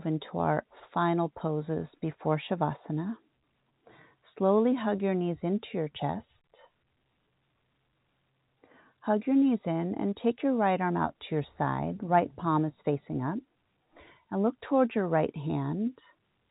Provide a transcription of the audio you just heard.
into our final poses before Shavasana. Slowly hug your knees into your chest. Hug your knees in and take your right arm out to your side. Right palm is facing up. And look towards your right hand